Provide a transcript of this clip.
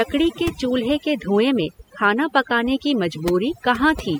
लकड़ी के चूल्हे के धुएं में खाना पकाने की मजबूरी कहाँ थी?